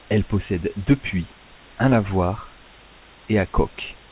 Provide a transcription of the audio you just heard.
Elle possède deux puits, un lavoir, et à coke.